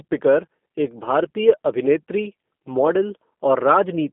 कोप्पिकर एक भारतीय अभिनेत्री, मॉडल और राजनीतिज्ञ